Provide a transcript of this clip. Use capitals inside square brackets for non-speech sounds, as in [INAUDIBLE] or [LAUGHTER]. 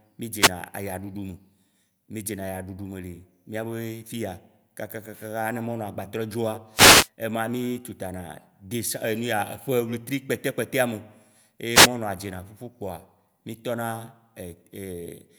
mì dzena aya ɖuɖu me, mì dzena aya ɖuɖu me le mìa be fiya kakakaa ne Monoa gba trɔ dzoa ema mì tu ta na decem- [HESITATION] ƒe wetri kpɔtɔe kpɔtɔa me, ye monoa dzena kuku kpoa, mì tɔ na